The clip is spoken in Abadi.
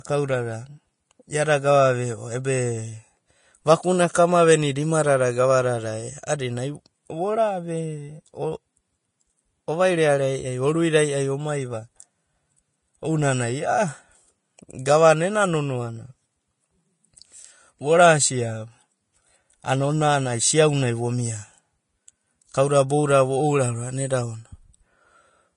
kaudada iada gava ve'o, vakuna ka ama venda imadada gavadada a'adina. Vora be ai oruida aiai omai va be ounanai a'a gavana ena nonoa na vorasia ana ona ai siaunai vomia kauda bouda vo'ouraro